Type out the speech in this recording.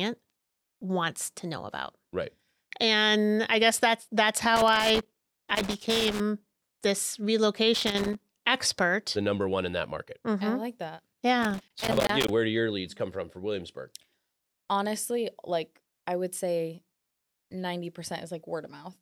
wants to know about. Right. And I guess that's that's how I I became this relocation expert. The number one in that market. Mm-hmm. I like that. Yeah. So and how about that, you? Where do your leads come from for Williamsburg? Honestly, like I would say 90% is like word of mouth.